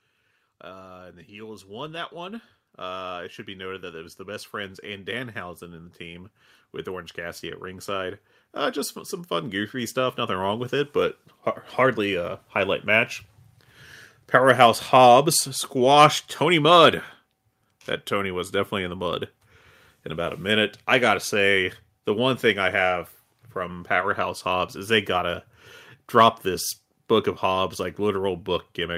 Uh, and the heels won that one. Uh, it should be noted that it was the best friends and Danhausen in the team with Orange Cassidy at ringside. Uh, just some fun, goofy stuff. Nothing wrong with it, but hardly a highlight match. Powerhouse Hobbs squashed Tony Mudd that Tony was definitely in the mud in about a minute. I gotta say, the one thing I have from Powerhouse Hobbs is they gotta drop this Book of Hobbs, like literal book gimmick,